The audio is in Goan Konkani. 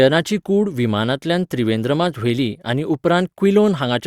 जयनाची कूड विमानांतल्यान त्रिवेंद्रमांत व्हेली आनी उपरांत क्विलोन हांगाच्या